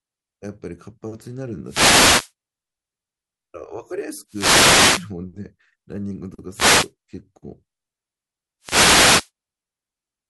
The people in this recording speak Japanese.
やっぱり活発になるんだって。だからわかりやすく元気になるもんで、ランニングとかすると結構。